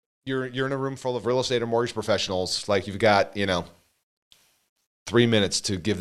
you're you're in a room full of real estate or mortgage professionals. Like you've got you know three minutes to give